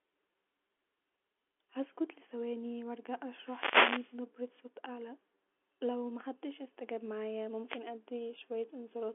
هسكت لثواني-وهرجع اشرح تاني بنبره صوت اعلي-لو محدش استحاب معايا هادي شويه إنذارت